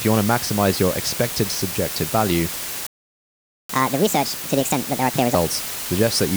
you want to maximize your expected subjective value, uh, the research, to the extent that there are clear results, suggests that you